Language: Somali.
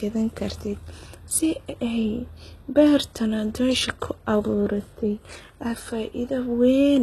kagadani kartit, sii aad berta aad mesha kuaburate aad faido weyn